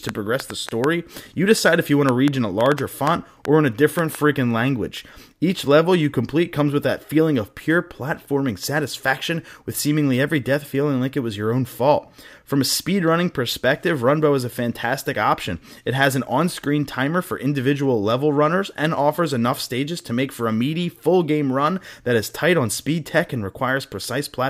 to progress the story, story, you decide if you want to read in a larger font or in a different freaking language. Each level you complete comes with that feeling of pure platforming satisfaction, with seemingly every death feeling like it was your own fault. From a speedrunning perspective, Runbow is a fantastic option. It has an on screen timer for individual level runners and offers enough stages to make for a meaty, full game run that is tight on speed tech and requires precise